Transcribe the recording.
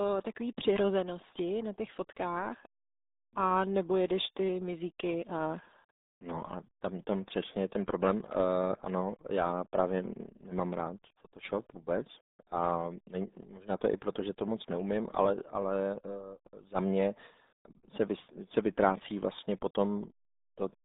eh, takové přirozenosti na těch fotkách, a nebo jedeš ty mizíky a... No a tam, tam přesně je ten problém. Uh, ano, já právě nemám rád Photoshop vůbec. A ne, možná to i proto, že to moc neumím, ale, ale uh, za mě se, vy, se vytrácí vlastně potom to,